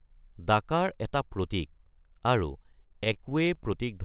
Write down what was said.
ডাকাৰ এটা প্ৰতীক, আৰু একোৱেই প্ৰতীক